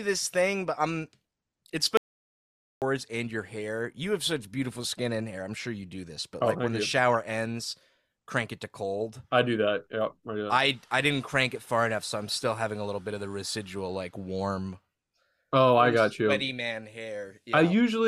this thing, but I'm it's supposed pores and your hair. You have such beautiful skin and hair. I'm sure you do this, but oh, like when the shower ends, crank it to cold. I do that. Yeah, I, I I didn't crank it far enough, so I'm still having a little bit of the residual like warm. Oh, I got you. Sweaty man hair. know? I usually,